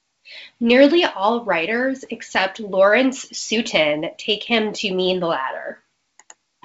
Nearly all writers except Lawrence Sutin take him to mean the latter.